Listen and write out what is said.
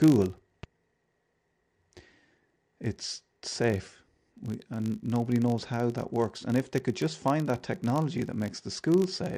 school, it's safe. We, and nobody knows how that works. And if they could just find that technology that makes the school safe